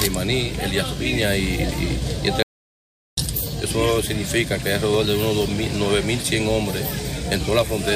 Jimaní, Elías Piña y, en este Eso significa que hay alrededor de unos 9.100 hombres en toda la frontera,